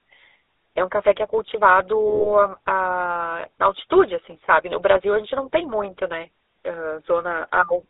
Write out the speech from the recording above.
É um café que é cultivado a- a- na altitude, assim, sabe? No Brasil a gente não tem muito, né? ah, zona.